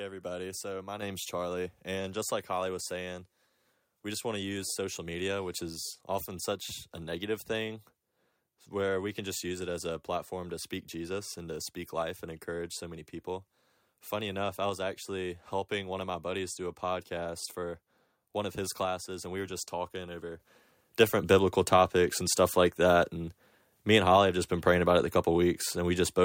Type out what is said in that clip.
everybody. So my name's Charlie. And just like Holly was saying, we just want to use social media, which is often such a negative thing where we can just use it as a platform to speak Jesus and to speak life and encourage so many people funny enough, I was actually helping one of my buddies do a podcast for one of his classes, and we were just talking over different biblical topics and stuff like that. And me and Holly have just been praying about it the couple weeks, and we just both